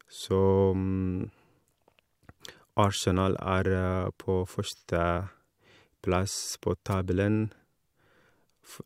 Så Arsenal er på førsteplass på tabellen fo